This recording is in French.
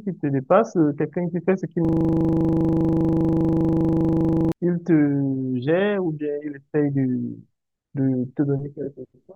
qui te dépasse, euh, quelqu'un qui fait ce qui n'est il te gère ou bien il essaye de, de te donner quelque chose.